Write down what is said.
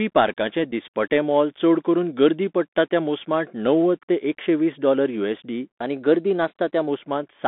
पार्काचें दिसपटें मोल चड करून गर्दी पडटा त्या मोसमांत णव्वद ते एकशे वीस डॉलर यु एस डी आनी गर्दी नासता त्या मोसमांत